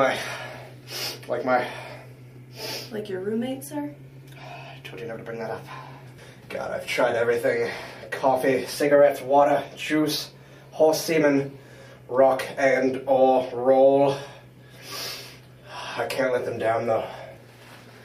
my... Like my... Like your roommate, sir? I told you never to bring that up. God, I've tried everything. Coffee, cigarettes, water, juice, horse semen, rock and or roll. I can't let them down, though.